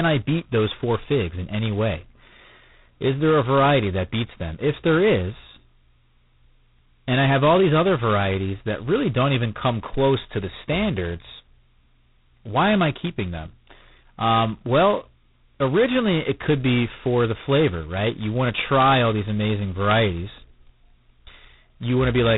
I beat those four figs in any way? Is there a variety that beats them? If there is, and I have all these other varieties that really don't even come close to the standards, why am I keeping them? Um, well, originally it could be for the flavor, right? You want to try all these amazing varieties. You want to be like,